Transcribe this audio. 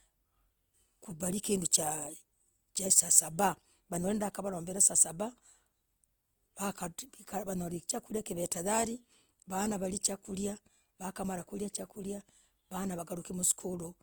visukuruu vanaa vazie msukuluu.